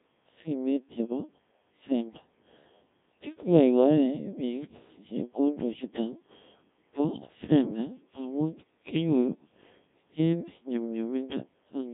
simoit chebo zenka. Igoigoe biik chepkondo chuton bo zenka amun kinyoru en nyunyumindo